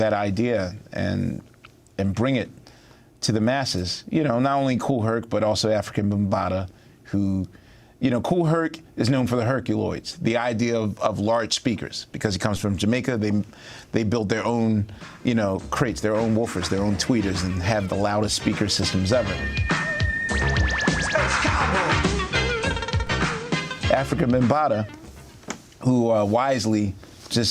idea and, and bring it to the masses, you know, not only Kool Herc, but also Afrika Bambaataa, who you know, Kool Herc is known for the Herculoids, the idea of, of large speakers. Because he comes from Jamaica, they they built their own, you know, crates, their own woofers, their own tweeters, and have the loudest speaker systems ever. Afrika Bambaataa, who uh, wisely just